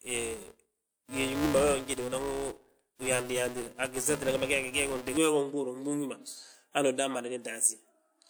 maa wi unjéti, yóyi wi ma wi maa wi unjédi, unwi yaantii yaantir, hangisatina gembe geegi unɓúr gbúŋ gi ma hanu udan madani taasí.